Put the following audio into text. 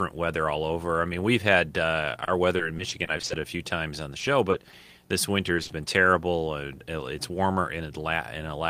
weather all over. I mean, we've had uh, our weather in Michigan, I've said a few times on the show, but this winter has been terrible. It's warmer in, in